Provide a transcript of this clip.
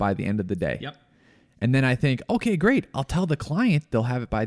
by the end of the day yep and then i think okay great i'll tell the client they'll have it by